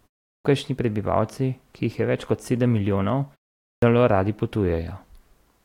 Tukajšnji prebivalci, ki jih je več kot sedem milijonov, zelo radi potujejo.